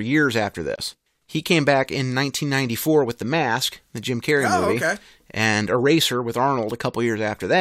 years after this. He came back in 1994 with The Mask, the Jim Carrey oh, movie, okay. and Eraser with Arnold a couple years after